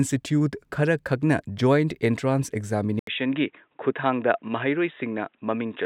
institute ꯈꯔꯈꯛꯅ joint entrance ꯑꯦꯛꯖꯥꯃꯤꯅꯦꯁꯟꯒꯤ ꯈꯨꯠꯊꯥꯡꯗ ꯃꯍꯩꯔꯣꯏꯁꯤꯡꯅ ꯃꯃꯤꯡ